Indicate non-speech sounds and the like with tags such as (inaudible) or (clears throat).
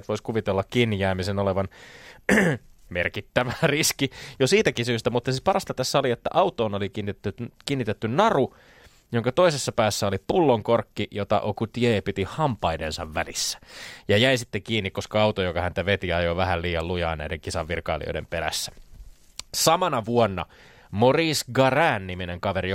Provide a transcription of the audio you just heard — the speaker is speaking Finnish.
että voisi kuvitella kiinni jäämisen olevan (clears throat) merkittävä riski jo siitäkin syystä, mutta siis parasta tässä oli, että autoon oli kiinnitetty, kiinnitetty naru, jonka toisessa päässä oli pullonkorkki, jota Okutie piti hampaidensa välissä. Ja jäi sitten kiinni, koska auto, joka häntä veti, ajoi vähän liian lujaa näiden kisan virkailijoiden perässä. Samana vuonna Maurice Garan niminen kaveri,